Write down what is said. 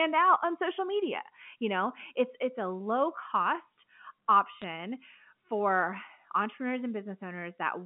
out on social media. You know, it's it's a low cost option for entrepreneurs and business owners that